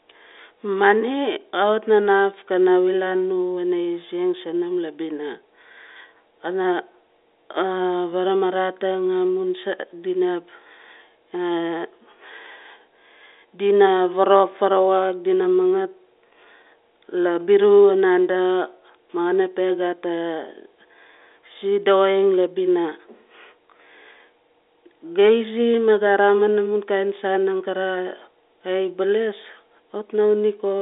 Money kawit na naaf kana awilan nu wana iziing zunum la bina kana vara ramating amun sak dina dina vaarop varaawak dina mangaat la biru a naanda ma xana pe gat a zi doxoing laa binaa xa izi ma xa aramin amun kain san angare xa baalas kawit na uniq ko